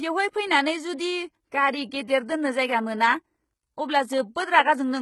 बेवहाय फैनानै जुदि गारि गेदेर दोन्नो जायगा मोना, अब्ला जोबोद रागा जोंनो